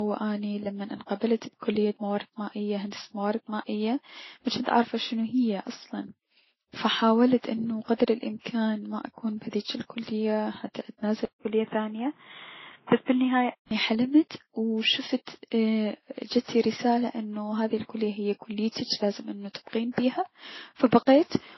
لمن اني انقبلت بكلية موارد مائية هندسة موارد المائية مجنت اعرف شنو هي اصلا فحاولت قدر الأمكان انو ما اكون بذيج الكلية و حتى اتنازل لكلية ثانية بس بلنهاية اني حلمت و شفت اجتي رسالة انو هاي الكلية هي كليتج و لازم تبقين بيها فبقيت